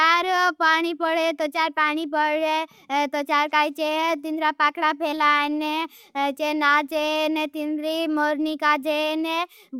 चार पाणी पढ़े। तो चार पाणी पढ़े। तो चार काई चे तिंद्रा पाकड़ा फेलाने। चे नाचे ने तिंद्री मोरनी काजे ने